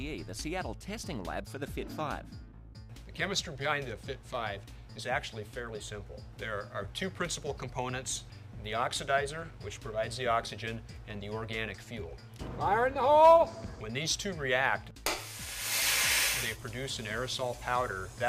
the Seattle testing lab for the Fit 5. The chemistry behind the Fit 5 is actually fairly simple. There are two principal components, the oxidizer, which provides the oxygen, and the organic fuel. Fire in the hole! When these two react, they produce an aerosol powder.